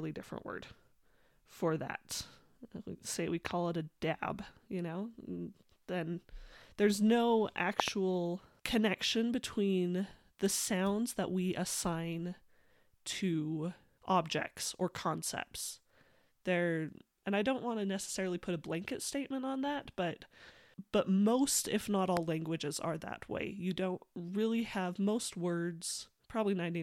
different word for that say we call it a dab, you know, mm, then there's no actual connection between the sounds that we assign to objects or concepts. There and I don't want to necessarily put a blanket statement on that, but but most if not all languages are that way. You don't really have most words, probably